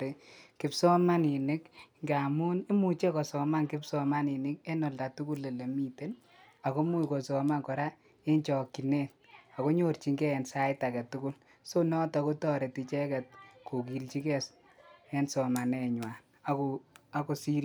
kipsomaninik ngamun imuche kosoman en oldaa tukul olemiten ako imuch kosoman koraa en jokinet ako nyorjingee en sait agetukul so noton kotoreti icheget kokiljigee en somanee nywan ak kosiryo